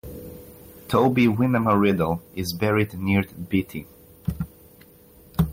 Toby "Winema" Riddle is buried near Beatty.